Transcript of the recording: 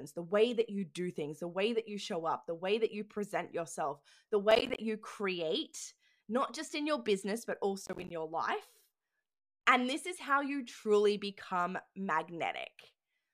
the way that you do things, the way that you show up, the way that you present yourself, the way that you create, not just in your business, but also in your life. And this is how you truly become magnetic.